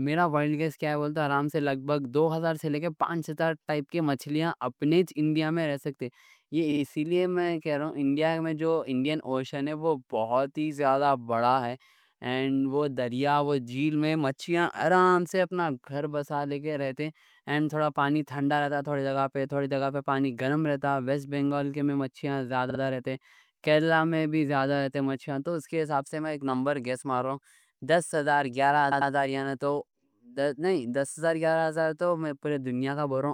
میرا وائلڈ گیس کیا بولے تو، آرام سے لگ بھگ دو ہزار سے لے کے پانچ ہزار ٹائپ کے مچھلیاں اپنے انڈیا میں رہ سکتے ہیں۔ یہ اسی لئے میں کہہ رہا ہوں۔ انڈیا میں جو انڈین اوشن ہے وہ بہت ہی زیادہ بڑا ہے۔ اور وہ دریا، وہ جھیل میں مچھلیاں آرام سے اپنا گھر بسا کے رہتے ہیں۔ تھوڑی جگہ پر پانی ٹھنڈا رہتا، تھوڑی جگہ پر پانی گرم رہتا ہے۔ ویسٹ بینگال میں مچھیاں زیادہ رہتے، کیرالا میں بھی زیادہ رہتے۔ تو اس کے حساب سے میں ایک نمبر گیس مار رہا ہوں، دس ہزار گیارہ ہزار نہیں، دس ہزار گیارہ ہزار تو میں پورے دنیا کا بول رہا ہوں۔